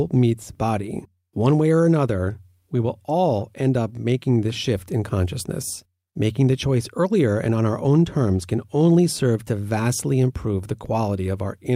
meets body. One way or another, we will all end up making this shift in consciousness. Making the choice earlier and on our own terms can only serve to vastly improve the quality of our